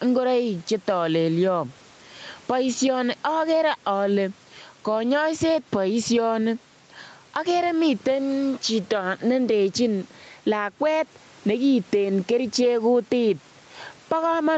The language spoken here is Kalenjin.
ngoroik che tolelio. Boisioni agere ale konyoiset boisioni. Agere miten chito ne ndechin lakwet nekiten kerichek kutit. Bo kamanut